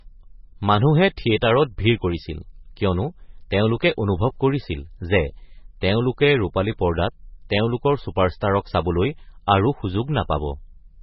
মানুহে থিয়েটাৰত ভিৰ কৰিছিল, কিয়নো তেওঁলোকে অনুভৱ কৰিছিল যে তেওঁলোকে ৰূপালী পৰ্দাত তেওঁলোকৰ চুপাৰষ্টাৰক চাবলৈ আৰু সুযোগ নাপাব।